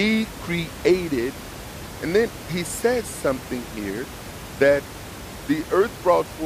he created, and then he says something here that the earth brought